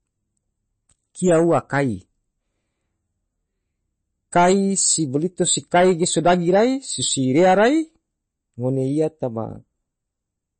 kia ua kai, kai si bilito si kai ge sodagi rai su si rea rai ngone ia tama